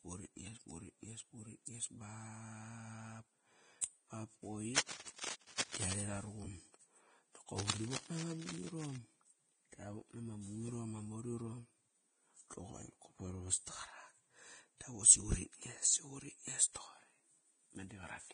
burit nges, burit nges. burit nges bap. Bap ba qoir da yare ra ruqun nokop uri wok nanga mung irom/ Dara wok nama mungirom ma morirom. Koir vastaqarak dap osi urit nges urit nges toqori nani qarak